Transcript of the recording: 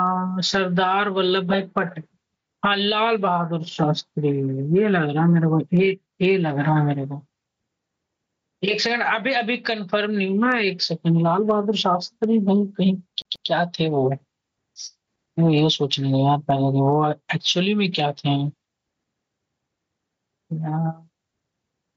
अ, सरदार वल्लभ भाई हाँ लाल बहादुर शास्त्री ये लग रहा है मेरे को ये ये लग रहा है मेरे को एक सेकंड अभी अभी कंफर्म नहीं हूँ ना एक सेकंड लाल बहादुर शास्त्री भाई कहीं क्या थे वो वो ये सोचने लगा यार पहले कि वो एक्चुअली में क्या थे यार,